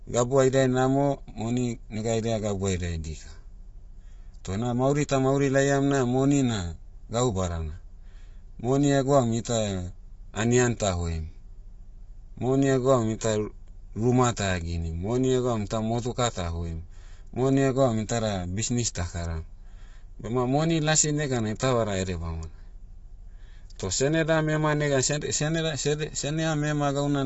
gabu haidai namo, moni, nega haidia gabu haidai dika. Toh na mauri tamauri laiam na moni na, gau badana. Moni egwaum ita, anian tahoim. Moni egwaum ita, ruma tahaginim moni egwaum ta motuka tahoim. Moni egwaun itada, bisnis takaram. Bema moni lasi neganai ita vada edebamona. Toh senedam ema negan send- seneda- sede- seneam ema gauna